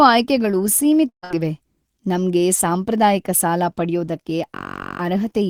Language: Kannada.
ಆಯ್ಕೆಗಳು ಸೀಮಿತ್ವಾಗಿವೆ! ನಮ್ಗೆ ಸಾಂಪ್ರದಾಯಿಕ ಸಾಲ ಪಡ್ಯೋದಕ್ಕೆ ಅರ್ಹತೆ